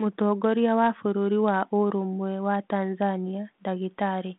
Mũtongoria wa bũrũri wa ũrũmwe wa Tanzania ndagĩtarĩ.